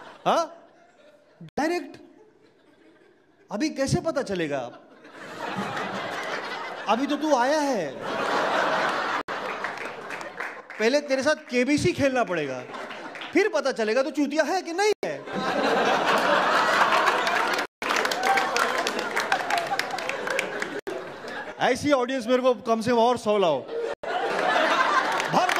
हाँ डायरेक्ट अभी कैसे पता चलेगा आप अभी तो तू आया है पहले तेरे साथ केबीसी खेलना पड़ेगा फिर पता चलेगा तो चूतिया है कि नहीं है ऐसी ऑडियंस मेरे को कम से कम और सौ लाओ भर